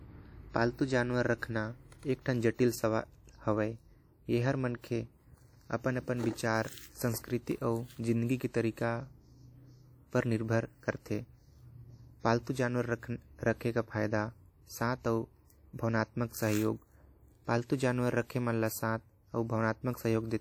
पालतू जानवर रखना एक ठन जटिल सवाल हैवे। एहर मन खे अपन विचार संस्कृति आऊ जिंदगी के तरीका पर निर्भर करते। पालतू जानवर रखे कर फायदा सात आऊ भावनात्मक सहयोग